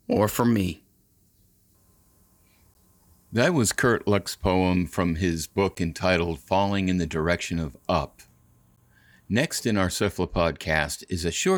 or for me. That was Kurt Luchs poem from his book entitled Falling in the Direction of Up Next in our cephalopodcast is a short